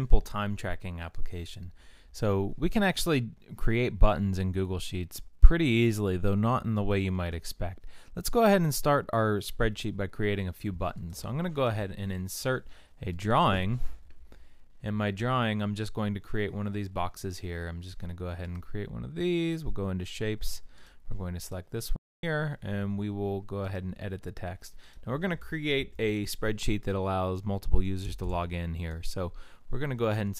time tracking application. So we can actually create buttons in Google Sheets pretty easily, though not in the way you might expect. Let's go ahead and start our spreadsheet by creating a few buttons. So I'm going to go ahead and insert a drawing. In my drawing, I'm just going to create one of these boxes here. I'm just going to go ahead and create one of these. We'll go into shapes we're going to select this here and we will go ahead and edit the text. Now we're going to create a spreadsheet that allows multiple users to log in here. So we're going to go ahead and